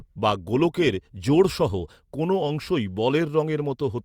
বা গোলকের জোড় সহ কোনো অংশই বলের রঙের মতো হতে